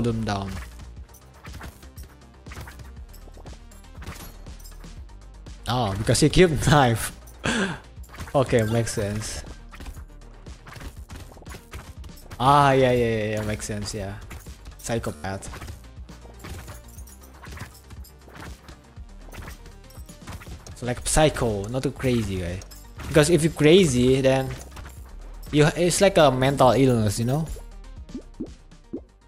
them down. Oh, because he keep knife. okay, makes sense. Ah, yeah, yeah, yeah, yeah, makes sense, yeah. Psychopath. So like psycho, not a crazy, guy. Because if you're crazy, then you, it's like a mental illness, you know?